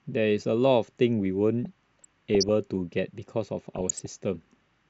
there is A lot of things we weren't able to get because of our system